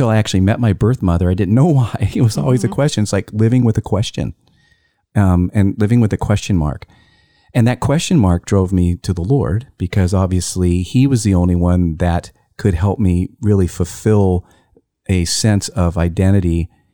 I actually met my birth mother, I didn't know why. It was always mm-hmm. a question. It's like living with a question um, and living with a question mark. And that question mark drove me to the Lord because obviously He was the only one that could help me really fulfill a sense of identity